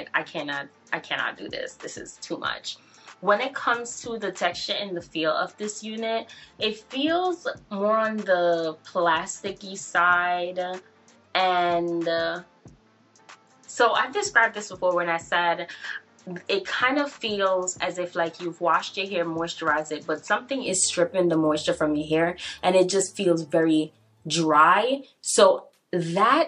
I cannot, I cannot do this. This is too much. When it comes to the texture and the feel of this unit, it feels more on the plasticky side and uh, so I've described this before when I said it kind of feels as if like you've washed your hair, moisturized it, but something is stripping the moisture from your hair and it just feels very dry. So that